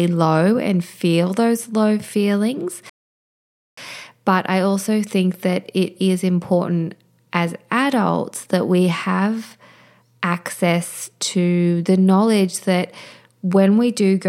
low and feel those low feelings. But I also think that it is important as adults that we have access to the knowledge that when we do go